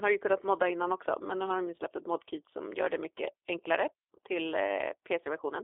har ju kunnat modda innan också, men nu har de ju släppt ett modkit som gör det mycket enklare till eh, PC-versionen.